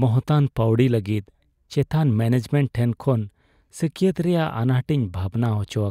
ᱢᱚᱦᱚᱛᱟᱱ ᱯᱟᱹᱣᱲᱤ ᱞᱟᱹᱜᱤᱫ ᱪᱮᱛᱟᱱ ᱢᱮᱱᱮᱡᱢᱮᱱᱴ ᱴᱷᱮᱱ ᱠᱷᱚᱱ ᱥᱟᱹᱠᱭᱟᱹᱛ ᱨᱮᱭᱟᱜ ᱟᱱᱟᱴ ᱤᱧ ᱵᱷᱟᱵᱱᱟ ᱦᱚᱪᱚ